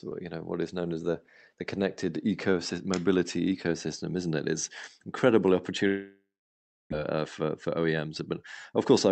you know, what is known as the, the connected ecosystem, mobility ecosystem, isn't it? There's incredible opportunities there uh, for, for OEMs. But of course, I